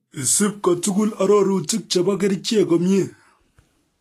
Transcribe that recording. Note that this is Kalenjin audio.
Isub kotugul arorutik chebo kerichek komie